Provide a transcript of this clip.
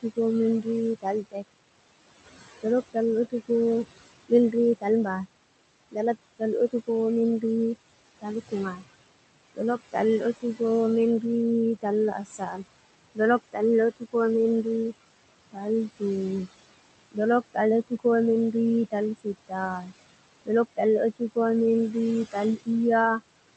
ottukoo mendrii tal tek, dolok tal ottukoo mendrii tal mbaar, dolok tal ottukoo mendrii tal kuŋaal, dolok tal ottukoo mendrii tal aasal, dolok tal ottukoo mendrii tal tuur, dolok tal ottukoo mendrii tal sittal, dolok tal ottukoo mendrii tal mendrii,